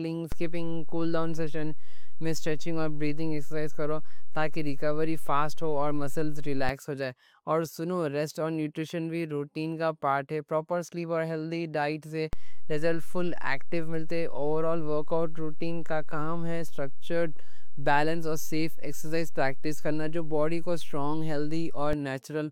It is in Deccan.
سکپنگ، کول ڈاؤن سیشن میں اسٹریچنگ اور بریتھنگ ایکسرسائز کرو تاکہ ریکوری فاسٹ ہو اور مسلز ریلیکس ہو جائیں۔ اور ریسٹ اور نیوٹریشن بھی روٹین کا پارٹ ہے۔ پروپر سلیپ اور ہیلدی ڈائٹ سے رزلٹ فل اور ایفیکٹو ملتے ہے۔ اوورآل ورک آؤٹ روٹین کا کام ہے سٹرکچرڈ بیلنس اور سیف ایکسرسائز پریکٹس کرنا، جو باڈی کو سٹرونگ، ہیلدی اور نیچرل